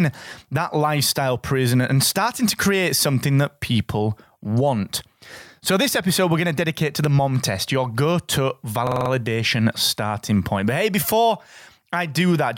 that lifestyle prison, and starting to create something that people want. So, this episode we're going to dedicate to the mom test, your go to validation starting point. But hey, before I do that,